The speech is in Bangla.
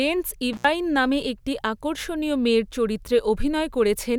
ডেন্‌স ইভাইন নামে একটি আকর্ষণীয় মেয়ের চরিত্রে অভিনয় করেছেন,